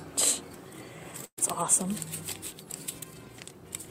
That's awesome.